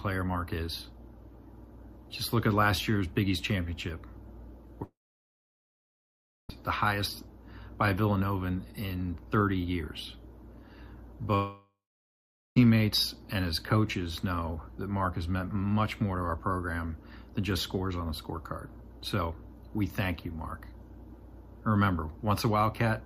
player Mark is. Just look at last year's Big East Championship, the highest by Villanova in 30 years. But teammates and his coaches know that Mark has meant much more to our program than just scores on a scorecard. So we thank you, Mark. Remember, once a Wildcat,